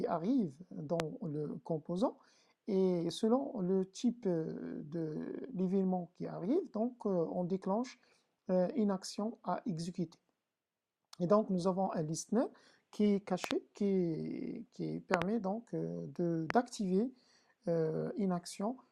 arrivent dans le composant et selon le type euh, de l'événement qui arrive, donc euh, on déclenche euh, une action à exécuter. Et donc nous avons un listener qui est caché, qui, permet donc d'activer une action